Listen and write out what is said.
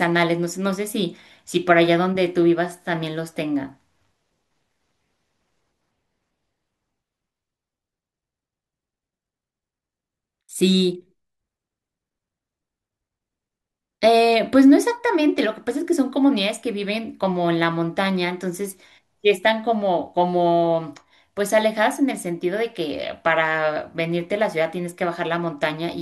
artesanales, no sé, no sé si, si por allá donde tú vivas también los tengan. Sí, eh, pues no exactamente, lo que pasa es que son comunidades que viven como en la montaña, entonces sí están como, como, pues alejadas en el sentido de que para venirte a la ciudad tienes que bajar la montaña